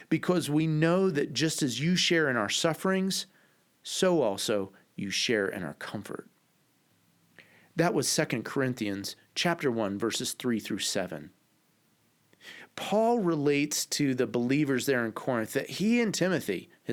because we know that just as you share in our sufferings, so also you share in our comfort. That was 2 Corinthians chapter 1 verses 3 through 7. Paul relates to the believers there in Corinth that he and Timothy, his